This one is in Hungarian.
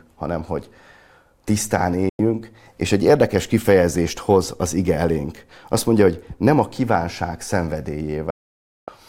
hanem hogy tisztán éljünk, és egy érdekes kifejezést hoz az ige elénk. Azt mondja, hogy nem a kívánság szenvedélyével.